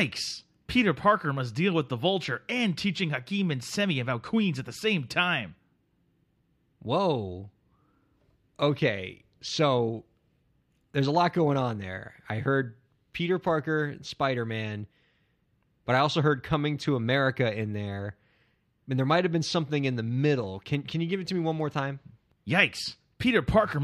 Yikes. Peter Parker must deal with the vulture and teaching Hakim and Semmi about queens at the same time. Whoa. Okay, so there's a lot going on there. I heard Peter Parker and Spider Man, but I also heard Coming to America in there. And there might have been something in the middle. Can can you give it to me one more time? Yikes. Peter Parker